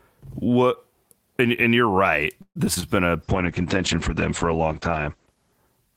What? And, and you're right. This has been a point of contention for them for a long time.